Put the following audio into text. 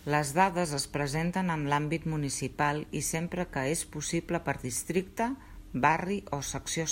Les dades es presenten en l'àmbit municipal i sempre que és possible per districte, barri o secció